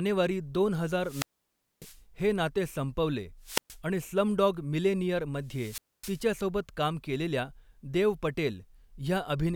जानेवारी दोन हजार हे नाते संपवले आणि स्लमडॉग मिलेनियर तिच्यासोबत काम केलेल्या देव पटेल ह्या